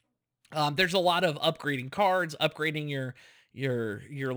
um, there's a lot of upgrading cards upgrading your your your